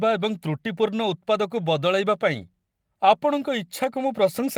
ଏବଂ ତ୍ରୁଟିପୂର୍ଣ୍ଣ ଉତ୍ପାଦକୁ ବଦଳାଇବା ପାଇଁ ଆପଣଙ୍କ ଇଚ୍ଛାକୁ ମୁଁ ପ୍ରଶଂସା